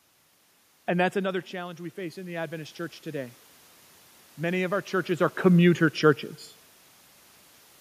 And that's another challenge we face in the Adventist church today. Many of our churches are commuter churches.